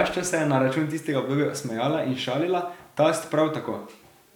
Tašča se je na račun tistega obdobja smejala in šalila, tast prav tako.